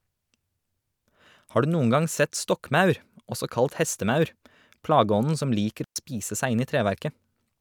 Har du noen gang sett stokkmaur, også kalt hestemaur, plageånden som liker spise seg inn i treverket?